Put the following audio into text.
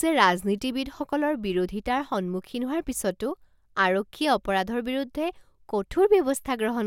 যে ৰাজনীতিবিদসকলৰ বিৰোধিতাৰ সন্মুখীন হোৱাৰ পিছতো আৰক্ষীয়ে অপৰাধৰ বিৰুদ্ধে কঠোৰ ব্যৱস্থা গ্ৰহণ